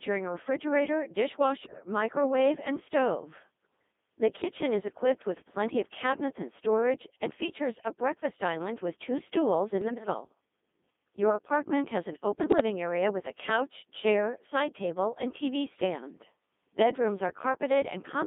featuring a refrigerator, dishwasher, microwave, and stove. The kitchen is equipped with plenty of cabinets and storage and features a breakfast island with two stools in the middle. Your apartment has an open living area with a couch, chair, side table, and TV stand. Bedrooms are carpeted, and common